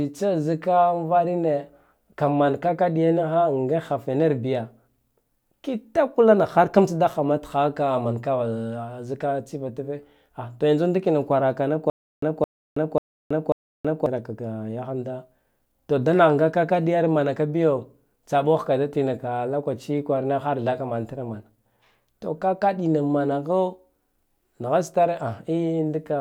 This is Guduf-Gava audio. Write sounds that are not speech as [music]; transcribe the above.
tsitsa zika varine ka man kakadiye nigha ngigha fener biya kitakwlan hark mtsdahhama thahaka mankava zika [hesitation] tsifa tfe to yanzu dika kwaraka matraka ka yaghanda to da nagh nga kakaɗiyar manakabiyo tsa ɓokhka tatinaka kwarane lokaci kware har thaka manatramana to kakadina manaho naghasuktarha an dika